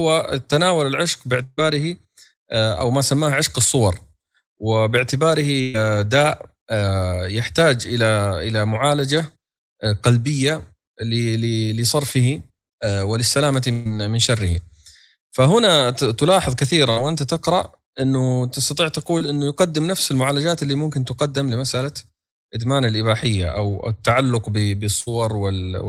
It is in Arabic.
فهو تناول العشق باعتباره او ما سماه عشق الصور وباعتباره آه، داء آه، يحتاج الى الى معالجه آه، قلبيه لصرفه وللسلامه من من شره. فهنا تلاحظ كثيرا وانت تقرا انه تستطيع تقول انه يقدم نفس المعالجات اللي ممكن تقدم لمساله ادمان الاباحيه او التعلق بالصور